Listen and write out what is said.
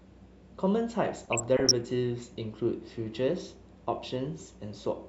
common types of derivatives include futures options and swaps